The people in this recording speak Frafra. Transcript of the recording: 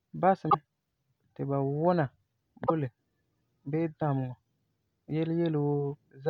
basɛ ti ba wuna voole bii dameŋɔ, yele yele wuu